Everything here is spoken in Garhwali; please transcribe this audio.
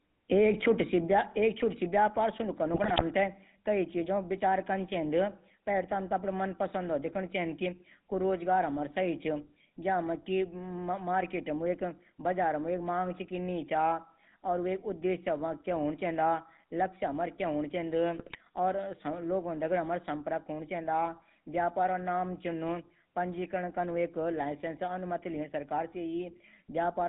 एक छुटू सी व्यापार शुरू कनू कूणे हमथे। कई चीजो विचार कन चैंद। पैल त हमथै अपडू मन पंसद दिखण चैंद की यू रोजगार हमकुने सही च। मार्केट मा वीं चीज कमी चा। मांग चा। कि नीचा। वेकू उद्देश्य दिखण चैंद। लक्ष्य हमरू क्या चा। लोंगों दगड हमर संपर्क हूनू चैदा। व्यापार नाम चुनण लैंसैंस अनुमति